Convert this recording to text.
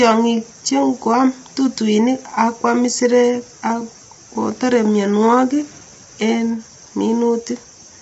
tiong'ik che ngoam tutuinik ak kwam isirek kotore mianwogik en minutik